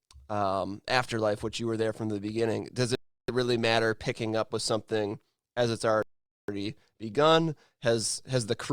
um, Afterlife, which you were there from the beginning. Does it really matter picking up with something as it's already begun? Has has the